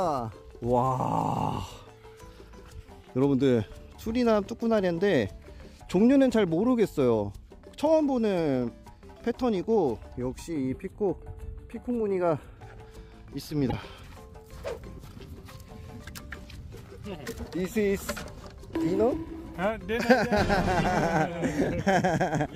와. 여러분들, 추리남 뚜꾸나리인데 종류는 잘 모르겠어요. 처음 보는 패턴이고 역시 이 피콕 피콕 무늬가 있습니다. 이스이스, i 너 아,